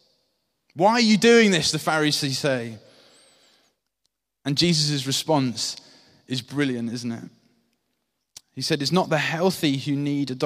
Why are you doing this? The Pharisees say. And Jesus' response is brilliant, isn't it? He said, It's not the healthy who need a